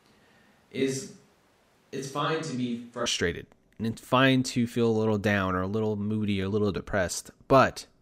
is it's fine to be frustrated and it's fine to feel a little down or a little moody or a little depressed, but